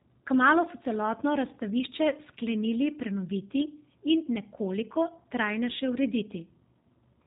Kmalu so celotno razstavišče sklenili prenoviti in nekoliko trajnejše urediti.